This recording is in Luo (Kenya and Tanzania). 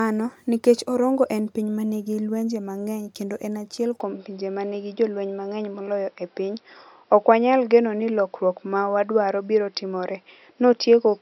mano, nikech Orongo en piny ma nigi lwenje mang'eny kendo en achiel kuom pinje ma nigi jolweny mang'eny moloyo e piny, ok wanyal geno ni lokruok ma wadwaro biro timore, notieko